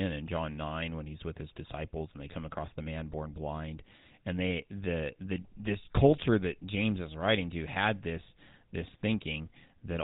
in John 9 when he's with his disciples and they come across the man born blind and they the the this culture that James is writing to had this this thinking that